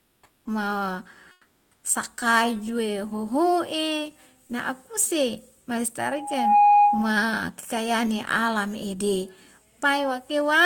ma sakai duwe hohoe naakuse malestarikan ma kekayaane alam ede, pai wake